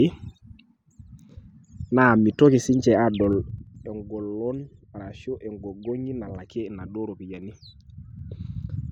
naa meitoki siinche aadol engolon arashu engogoni nalakie inaduo ropiyani.